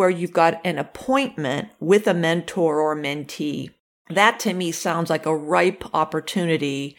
where you've got an appointment with a mentor or mentee, that to me sounds like a ripe opportunity